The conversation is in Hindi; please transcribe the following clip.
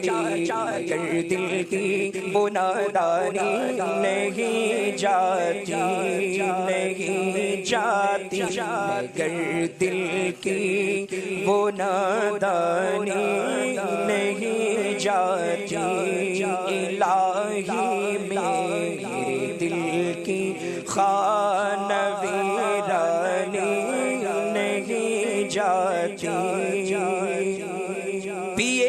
कर दिल की वो नादानी नहीं जाती नहीं जाती मगर दिल की वो नादानी नहीं जाती ला ही मेरे दिल की खानवी रानी नहीं जाती पिए